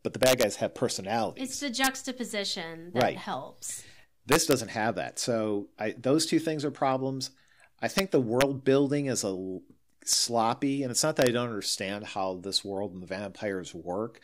but the bad guys have personality. It's the juxtaposition that right. helps. This doesn't have that. So I, those two things are problems. I think the world building is a sloppy, and it's not that I don't understand how this world and the vampires work.